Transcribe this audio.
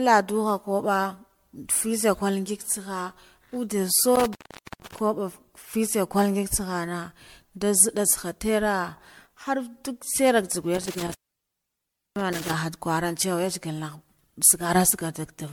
ambuladaha kubba titfitsakul ngig tsaha tahana nda nzidda tsahan tera hardak seran nzugun hada kiran ciwa yazegalla nah sagaro sagan dava davah